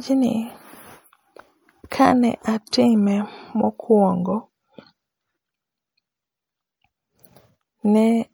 Tijni kane atime mokwongo ne